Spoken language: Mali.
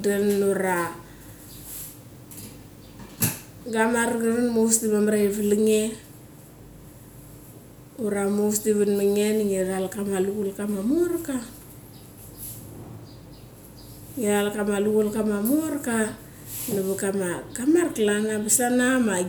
dan, ura gamar nga dan muchas da mamer ia thivaleng nge. Ura muchas da thi wan mang nge da ngi rak kama lu chul ka morka. Ngi ral kame luchulka ma morka narat gamar klan. Angabas navat anga magit,